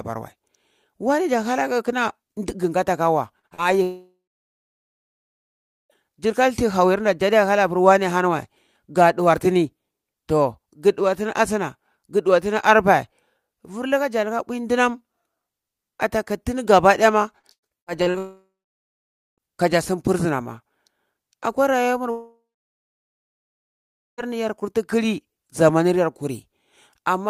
labar weh waneh dza hana gheh kana ga ghati aka wah ah yi dzi hawir na dza diya hanageh gah waneh ahani weh ga duwar tini toh gah duwar tini ashunah ga duwar tini arpeha vurlaka dza laka mbwi ndamam atakar tani gabadaya ma kaza laka kaza sum prisoner ma akwa rayuwar ni yar kurti kholi zamani yar kurti kuryi amma